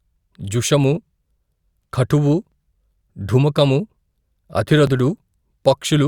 ఝుషము, ఖఠువు ఢుమకము, అతిరథుడు, పక్షులు,